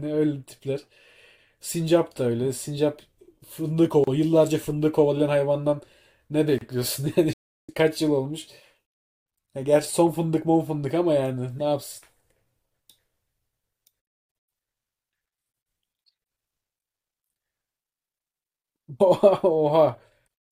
Yani öyle tipler. Sincap da öyle. Sincap fındık kova. Yıllarca fındık kovalayan hayvandan ne bekliyorsun? Yani kaç yıl olmuş? Ya gerçi son fındık mon fındık ama yani ne yapsın? Oha.